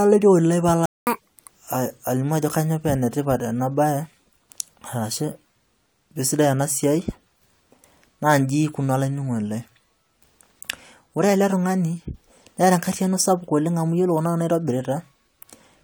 naa nalimu ajo kainyioo paa ene tipat ena bae, ashu kisidai ena siai. naa iji ikununo. ore ele tungani neeta enkariyiano sapuk oleng. amu iyiolo Kuna tokitin naitobiraita.